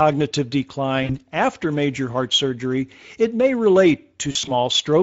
cognitive decline after major heart surgery, it may relate to small strokes